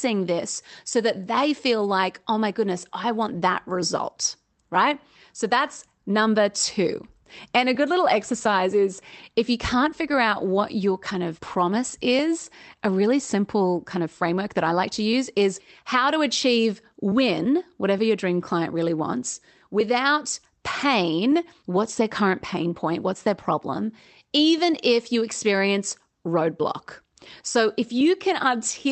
this so that they feel like, oh my goodness, I want that result, right? So that's number two. And a good little exercise is if you can't figure out what your kind of promise is, a really simple kind of framework that I like to use is how to achieve win, whatever your dream client really wants, without pain. What's their current pain point? What's their problem? Even if you experience roadblock. So, if you can